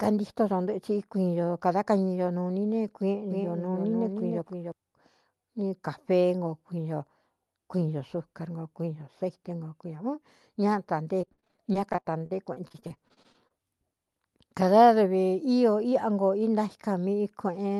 ka ntító ndo ntɨtsɨ kuiin ño kādá kañi ño nuu ini ne kuiꞌn ño nuu ini né kuiin ño kāfeé nko kuiin ño kuiin ño sucarngo kuiin ñō seite no kuiā ó ñatā nté ñá kāta ntéé kueꞌen csí te kādaádɨvi íō íꞌa ngo intaíka miꞌi kuēꞌen